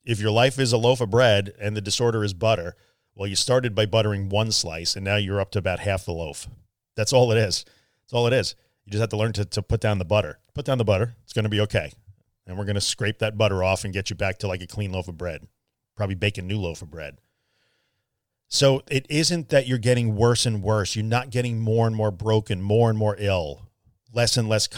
if your life is a loaf of bread and the disorder is butter, well, you started by buttering one slice and now you're up to about half the loaf. That's all it is. That's all it is. You just have to learn to, to put down the butter. Put down the butter. It's going to be okay. And we're going to scrape that butter off and get you back to like a clean loaf of bread. Probably bake a new loaf of bread. So it isn't that you're getting worse and worse. You're not getting more and more broken, more and more ill, less and less